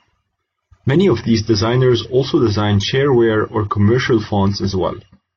Many of these designers also design shareware or commercial fonts as well.